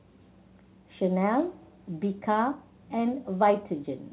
Chanel Bika and Vitagen